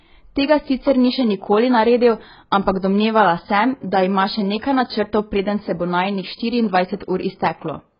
Tega sicer ni še nikoli naredil, ampak domnevala sem, da ima še nekaj načrtov, preden se bo najinih štiriindvajset ur izteklo.